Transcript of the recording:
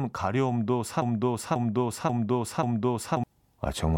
가려움도 아, 정말요?